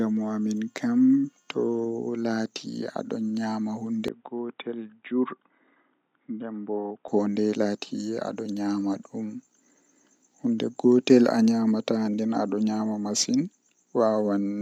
arandewol kam awada ndiym haa nder koofi deidei ko ayidi yarugo, Nden awadda ganye haako jei be wadirta tea man awaila haa nder awada shuga alanya jam ahebi tea